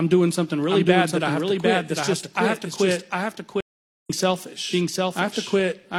I'm doing something really bad that I have to quit. It's just I have to quit selfish. I have to quit